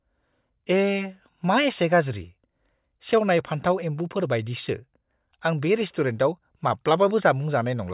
ए! मा एसे गाज्रि! सेवनाय फानथाव-एमबुफोर बायदिसो, आं बे रेस्टुरेन्टाव माब्लाबाबो जामुं जानाय नंला!